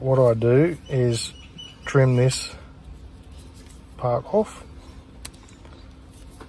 what I do is trim this part off.